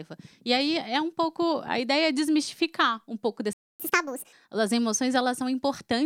E aí é um pouco. A ideia é desmistificar um pouco desses tabus. As emoções elas são importantes